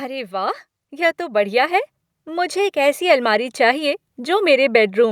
अरे वाह, यह तो बढ़िया है! मुझे एक ऐसी अलमारी चाहिए जो मेरे बेडरूम